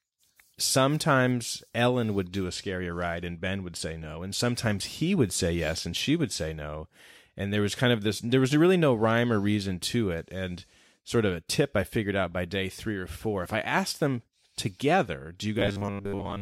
sometimes Ellen would do a scarier ride and Ben would say no. And sometimes he would say yes and she would say no. And there was kind of this, there was really no rhyme or reason to it. And sort of a tip I figured out by day three or four. If I asked them together, do you guys want to go on